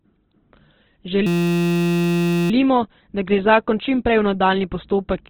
Želimo, da gre zakon čim prej v nadaljnji postopek